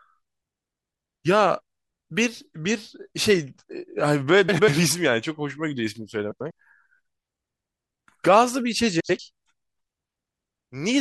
Ya bir bir şey e, ay böyle, böyle bir isim yani. Çok hoşuma gidiyor ismini söylemek. Gazlı bir içecek. Niğde